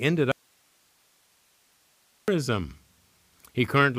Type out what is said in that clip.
ended tourism. He currently